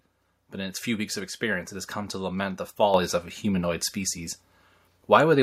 but in its few weeks of experience, it has come to lament the follies of a humanoid species. Why would they